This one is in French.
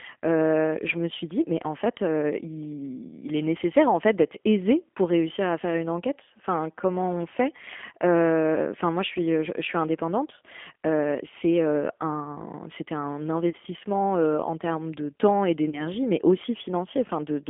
je me suis dit, mais en fait, il, est nécessaire en fait d'être aisé pour réussir à faire une enquête. Enfin, comment on fait Enfin, moi, je suis, je, suis indépendante. c'est un, c'était un investissement en termes de temps et d'énergie, mais aussi financier. Enfin, de,